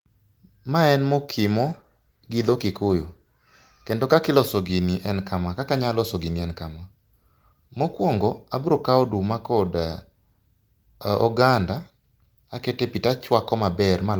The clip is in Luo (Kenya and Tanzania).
Mae en mokimo, gi dho Kikuyu. Kendo kakiloso gini en kama. Mokuongo abiro kawo oduma kod oganda aketo epi to achuako maber, ma